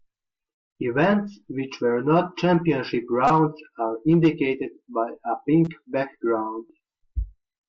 Events which were not championship rounds are indicated by a pink background.